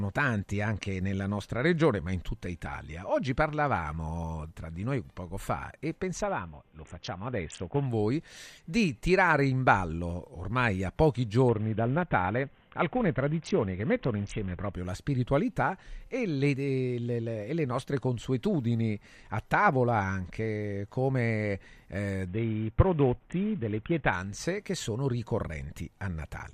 tanti anche nella nostra regione, ma in tutta Italia. Oggi parlavamo tra di noi poco fa e pensavamo, lo facciamo adesso con voi, di tirare in ballo, ormai a pochi giorni dal Natale, alcune tradizioni che mettono insieme proprio la spiritualità e le, le, le, le nostre consuetudini, a tavola anche come eh, dei prodotti, delle pietanze che sono ricorrenti a Natale